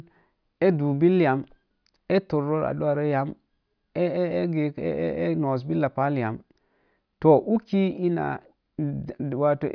ee do bill yam, ee tor ror adua re yam a, a, a noose billa pal ya, to uki ina wato